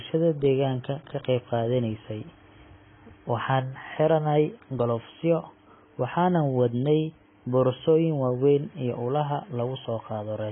bulshada deegaanka ka qeyb qaadaneysay. Waxaan xiranay galoofisyo, waxaanan wadnay boorsooyin waaweyn iyo ulaha lagu soo qaado